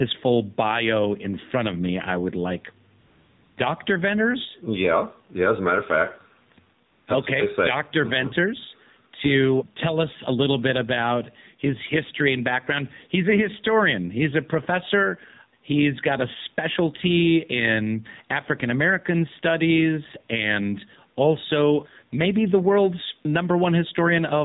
his full bio in front of me. I would like Dr. Venters. Yeah, yeah, as a matter of fact. That's okay, Dr. Mm-hmm. Venters to tell us a little bit about his history and background. He's a historian, he's a professor. He's got a specialty in African American studies and also maybe the world's number one historian of